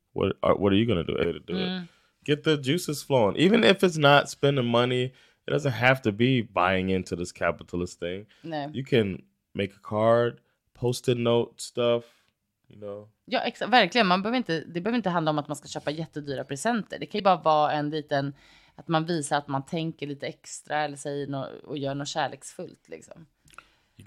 what are, uh, what are you gonna do? It's way to do mm. it. Get the juices flowing, even if it's not spending money. It doesn't have to be buying into this capitalist thing. Nej. You can make a card, post-it note stuff. You know. Ja, Verkligen. Man behöver inte, det behöver inte handla om att man ska köpa jättedyra presenter. Det kan bara vara en liten, att man visar att man tänker lite extra eller säger no, och gör något kärleksfullt. Liksom. You